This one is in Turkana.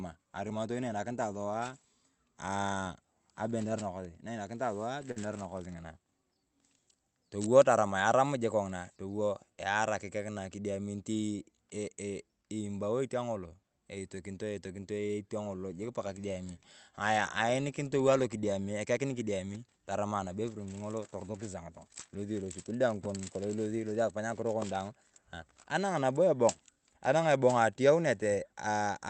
Arimatoi na enakinitae sua aaah abendera nakosi na enakinitae sua nakosi ng’inaa. Towoo taramae taramae aram jik kong’ina towoo alokidiami ekekiri kidiami, taramae nabo epirimbi ng’olo toloto ng’itung’a. Ilosit yong lo shughuli kon daang lo ilosit losi akifany ng'akiro kon daang. Anang ebong, anang ebong a totiyaunae tee aah